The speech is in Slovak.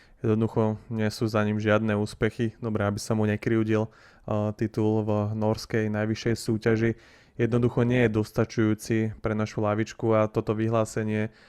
Jednoducho nie sú za ním žiadne úspechy. Dobre, aby sa mu nekryudil uh, titul v norskej najvyššej súťaži. Jednoducho nie je dostačujúci pre našu lavičku a toto vyhlásenie